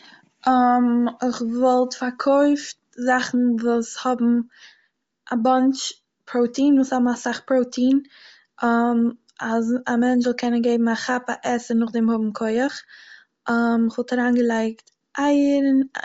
איך וואלט פארקויפט זאכן וואס האבן א באנטש פראוטין וואס האבן אסאך פראוטין, אז א מענטש זאל קענען געבן א כאפ א עסן נאכדעם האבן כח, כ'וואלט אריינגעלייגט אייער און-